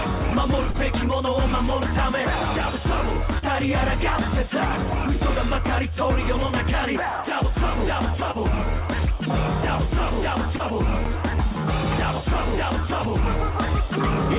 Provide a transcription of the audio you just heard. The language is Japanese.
ものを守るためダブトル二人がってた嘘がまかり通る世の中にダブトルダブトルダブトルダブトルダブトルダブトル